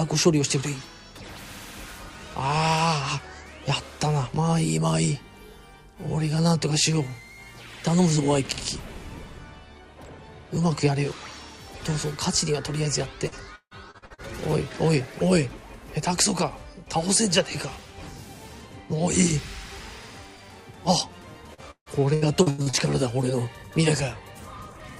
魚処理をしてくれ。ああ、やったな。まあいい、まあいい。俺がなんとかしよう。頼むぞ、ワイキキ。うまくやれよ。どうぞ、勝ちにはとりあえずやって。おい、おい、おい。下手くそか。倒せんじゃねえか。もういい。あこれが毒の力だ、俺の。皆か。